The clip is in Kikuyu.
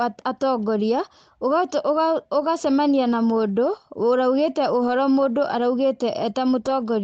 atongoria, ũgacemania na mũndũ ũraugĩte ũhoro mũndũ araugĩte ee ta mũtongoria